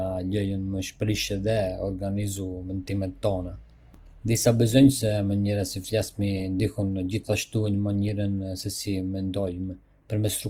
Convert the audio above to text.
lejon me shprehë edhe organizu mendimet tona. Disa besojnë se mënyra se si flasim ndikon gjithashtu në mënyrën se si mendojmë, përmes